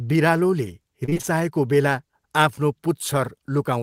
बिरालोले रिसाएको बेला आफ्नो पुच्छर